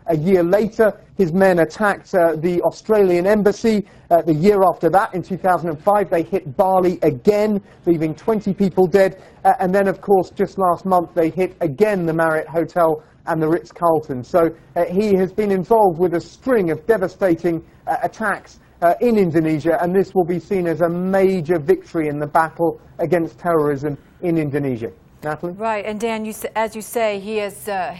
a year later, his men attacked uh, the Australian embassy. Uh, the year after that, in 2005, they hit Bali again, leaving 20 people dead. Uh, and then, of course, just last month, they hit again the Marriott Hotel and the Ritz-Carlton. So uh, he has been involved with a string of devastating uh, attacks uh, in Indonesia, and this will be seen as a major victory in the battle against terrorism in Indonesia. Natalie? Right, and Dan, you, as you say, he has uh,